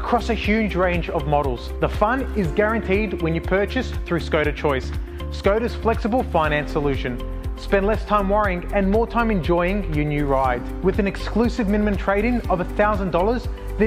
across a huge range of models. The fun is guaranteed when you purchase through Skoda Choice, Skoda's flexible finance solution. Spend less time worrying and more time enjoying your new ride. With an exclusive minimum trade-in of $1,000,